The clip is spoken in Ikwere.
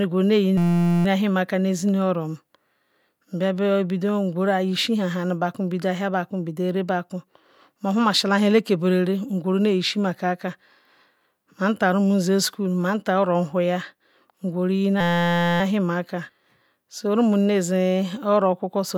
alea nu ezi nu oron nbia bido nyisi haya nbido ahia biakea bodo ere biekwu mohumasile eleke berere gweru neyi simeka manta ramum ze sikala ma ntam ororm whoya ngwera yima ahim aka rumum sora